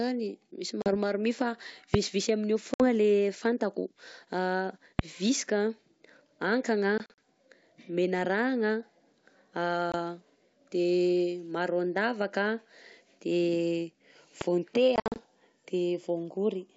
tany, misy maromaro mi fa visivisy amin'io fogna le fantako: visika, akagna, menaragna, de maraon-davaka, de vaonte, de vaongory.